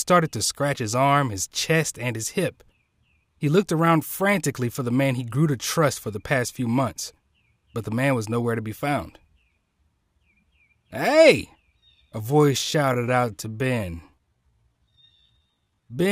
started to scratch his arm, his chest, and his hip. He looked around frantically for the man he grew to trust for the past few months, but the man was nowhere to be found. Hey! A voice shouted out to Ben. Ben